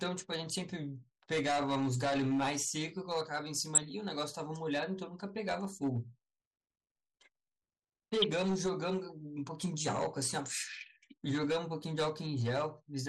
tipo, a gente sempre pegava uns galhos mais secos, colocava em cima ali, o negócio estava molhado, então nunca pegava fogo. Pegamos, jogamos um pouquinho de álcool, assim, ó, jogamos um pouquinho de álcool em gel,